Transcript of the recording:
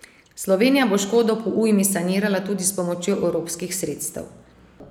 Slovenija bo škodo po ujmi sanirala tudi s pomočjo evropskih sredstev.